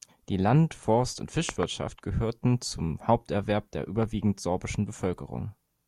Die Land-, Forst- und Fischwirtschaft gehörten zum Haupterwerb der überwiegend sorbischen Bevölkerung.